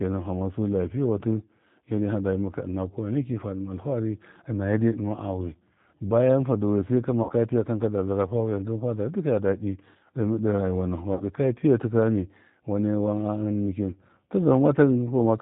nan fa marsu lyapɨye watɨ ena hada bɨ maka ɨna kowene ki fa ɗɨma alfahari ɨna yadde ɗɨma a wi bɔyan fa dawai sai kama ka pɨya kamma da zara fa wiya ngɨm ka fada dɨkaya dadɨ de rayuwa nahu, dɨkaya piyatṫ kɔmi wane wan a innikɨn ta zarhuma taka ngɨn kɔma